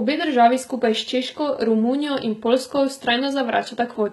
Obe državi skupaj s Češko, Romunijo in Poljsko vztrajno zavračata kvote.